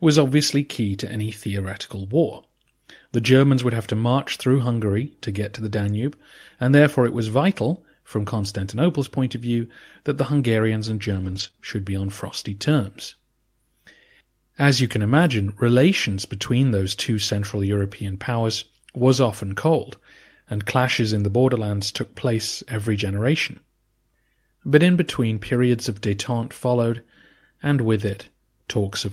was obviously key to any theoretical war. The Germans would have to march through Hungary to get to the Danube, and therefore it was vital, from Constantinople's point of view, that the Hungarians and Germans should be on frosty terms. As you can imagine, relations between those two Central European powers was often cold, and clashes in the borderlands took place every generation. But in between, periods of detente followed, and with it, talks of